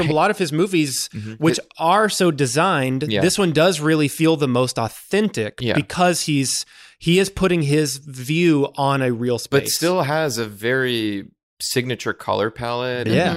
a lot of his movies, mm-hmm. which it, are so designed designed, yeah. this one does really feel the most authentic yeah. because he's he is putting his view on a real space, but still has a very signature color palette. Yeah, and,